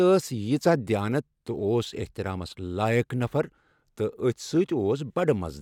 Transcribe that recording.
ٲس یٖژاہ دیانت تہٕ اوس احترامَس لایق نفر تہٕ أتھۍ سۭتۍ اوس بڑٕ